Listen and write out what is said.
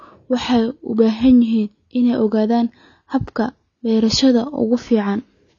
waxay u baahan yihiin inay ogaadaan hababka beerashada ugu fiican.